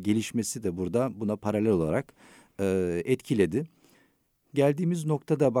gelişmesi de burada buna paralel olarak e, etkiledi. Geldiğimiz noktada